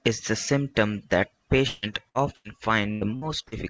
is the symptom that patients often find the most difficult